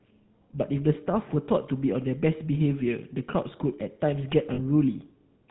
but if the staff were taught to be on their best behaviour the crowds could at times get unruly